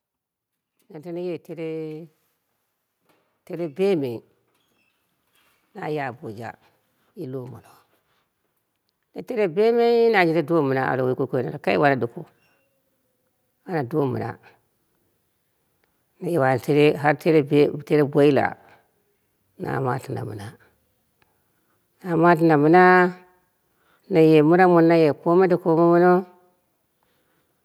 na tao naye tare tere bemei, naya abuja yi lomo no, la tere bemei na jinda do mɨna a ɓale woi goko yikɨu na ɓale wano ɗukou ana do mɨna wawa tere bemei tere boila na matina mɨna, naye mɨra mono naye kome da komei mono